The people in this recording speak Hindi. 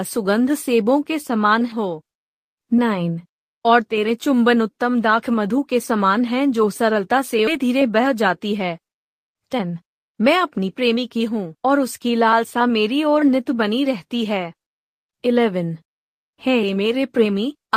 सुगंध सेबों के समान हो नाइन और तेरे चुंबन उत्तम दाख मधु के समान हैं जो सरलता से धीरे धीरे बह जाती है टेन मैं अपनी प्रेमी की हूँ और उसकी लालसा मेरी ओर नित बनी रहती है इलेवन हे मेरे प्रेमी